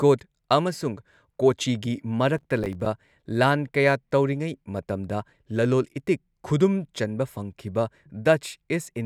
ꯑꯃꯁꯨꯡ ꯀꯣꯆꯤꯒꯤ ꯃꯔꯛꯇ ꯂꯩꯕ ꯂꯥꯟ ꯀꯌꯥ ꯇꯧꯔꯤꯉꯩ ꯃꯇꯝꯗ ꯂꯂꯣꯜ ꯏꯇꯤꯛ ꯈꯨꯗꯨꯝ ꯆꯟꯕ ꯐꯪꯈꯤꯕ ꯗꯆ ꯏꯁꯠ